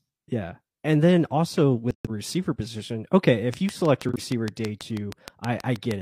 Yeah, and then also with the receiver position, okay, if you select a receiver day two, I, I get